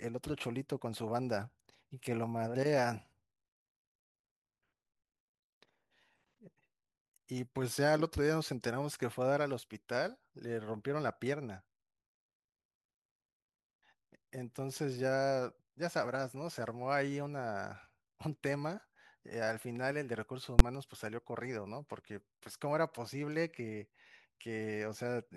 el otro cholito con su banda y que lo madrean. Y pues ya al otro día nos enteramos que fue a dar al hospital, le rompieron la pierna. Entonces ya, ya sabrás, ¿no? Se armó ahí una, un tema. eh, al final el de recursos humanos pues salió corrido, ¿no? Porque pues cómo era posible que, que, o sea,